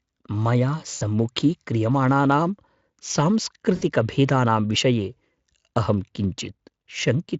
मया सम्मुखीक्रियमाणानां सांस्कृतिकभेदानां विषये अहं किञ्चित् शङ्कितः